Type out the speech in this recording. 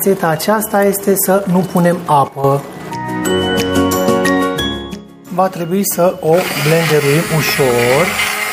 rețeta aceasta este să nu punem apă. Va trebui să o blenderuim ușor,